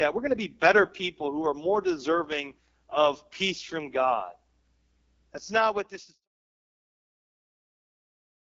that. We're going to be better people who are more deserving of peace from God. That's not what this is talking about. Like we